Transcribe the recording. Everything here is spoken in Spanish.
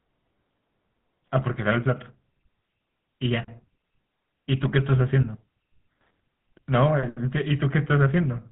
Ah, porque lavo el plato. Y ya. ¿Y tú qué estás haciendo? No, este, ¿y tú qué estás haciendo?